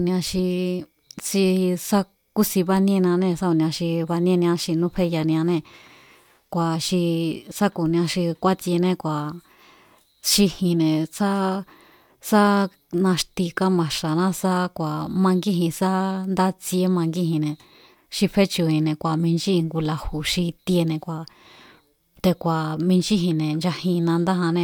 ku̱nia xi, xi sá kúsin báníénianée̱ sá ku̱nia xi baníénia xí núfeyanianée̱, kua̱ xi sá ku̱nia xi kúátsiené kua̱ xi ji̱nne̱ sá, sá naxti kámaxa̱ná sá ku̱a̱ mangíji̱n ndátsieé mangíji̱nne̱ xi féchu̱ji̱nne̱ kua̱ minchíji̱n ngu la̱ju̱ xi tiene̱ kua̱ te̱ku̱a̱ mijnchiji̱nne̱ nchajin nandájannée̱